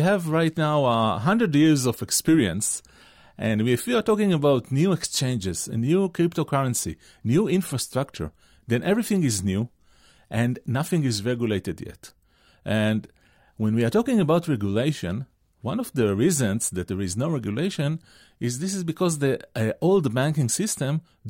have right now uh, 100 years of experience. And if we are talking about new exchanges, a new cryptocurrency, new infrastructure, then everything is new and nothing is regulated yet. And when we are talking about regulation, one of the reasons that there is no regulation is this is because the uh, old banking system